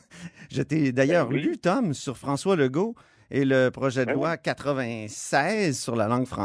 Je t'ai d'ailleurs ben lu, Tom, sur François Legault et le projet de ben loi 96 sur la langue